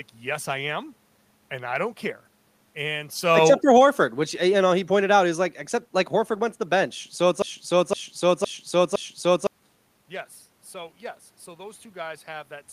"Yes, I am, and I don't care." And so, except for Horford, which uh, you know he pointed out, he's like, except like Horford went to the bench, so it's Yes. So yes, so those two guys have that